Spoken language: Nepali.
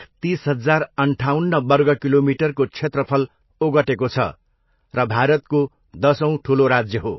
तिस हजार अन्ठाउन्न वर्ग किलोमिटरको क्षेत्रफल ओगटेको छ र भारतको दसौँ ठुलो राज्य हो।